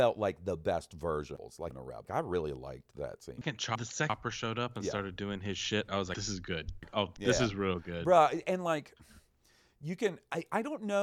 felt like the best version of Rebels. Like I really liked that scene. The second Chopper showed up and yeah. started doing his shit, I was like, "Oh, this is good. Yeah. This is real good." Bro, and like you can I I don't